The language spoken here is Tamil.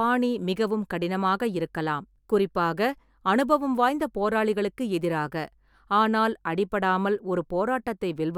பாணி மிகவும் கடினமாக இருக்கலாம், குறிப்பாக அனுபவம் வாய்ந்த போராளிகளுக்கு எதிராக, ஆனால் அடிபடாமல் ஒரு போராட்டத்தை வெல்வது